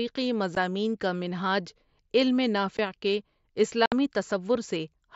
تحقیقی مضامین کامنہاج علم نافع کے اسلامی تصور سے